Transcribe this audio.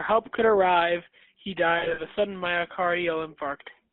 help could arrive, he died of a sudden myocardial infarct.